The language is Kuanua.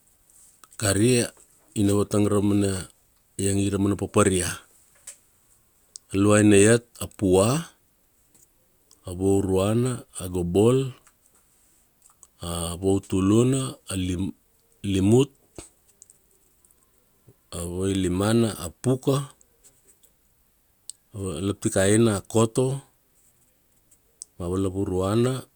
Kari, ina vatang ra iangi ra mana paparia. Luaina iat a pua, vauruana a gobol, a vautuluna lim- limutut, a vailimana a puka, valaptikaina a koto, avalavuruana